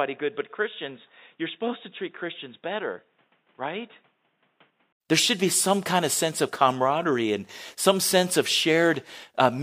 good, but Christians, you're supposed to treat Christians better, right? There should be some kind of sense of camaraderie and some sense of shared uh,